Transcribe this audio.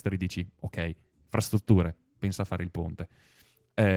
esteri dici, ok, infrastrutture, pensa a fare il ponte.